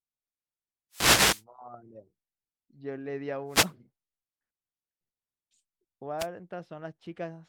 Demonios. Yo le di a uno. ¿Cuántas son las chicas